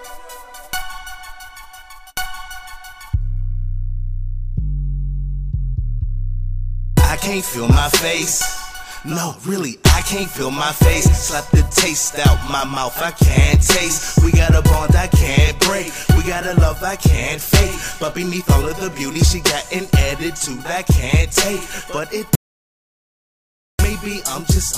can't feel my face. No, really, I can't feel my face. Slap the taste out my mouth, I can't taste. We got a bond I can't break. We got a love I can't fake. But beneath all of the beauty, she got an attitude I can't take. But it Maybe I'm just